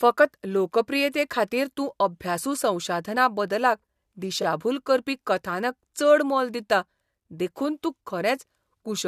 फकत लोकप्रियतेखातीर तूं अभ्यासू संशाधना बदलाक दिशाभूल करपी कथनाक चड मोल दिता देखून तूं खरेच